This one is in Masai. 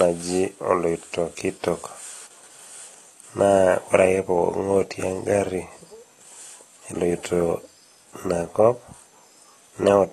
naji oloitokitok. Naa ore ake pooki ngai otii engari pee eyiolou